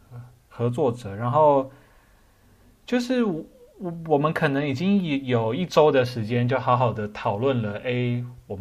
合作者，然后就是我我们可能已经有一周的时间，就好好的讨论了 A 我